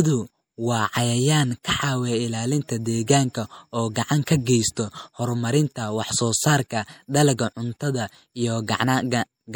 waa cayayaan ka caawiya ilaalinta deegaanka oo gacan ka geysta horumarinta wax soo saarka dalagga cuntada iyo